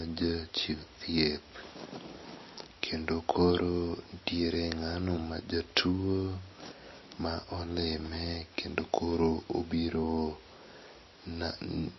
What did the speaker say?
ja chiw thieth kendo koro nitiere ng'ano ma jatuo ma olimo kendo koro obiro